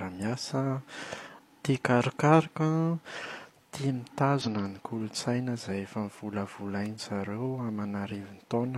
miara-miasa an, tia karokaroka an, tia mitazona ny kolontsaina izay efa novolavolain’izareo aman’arivon-taona.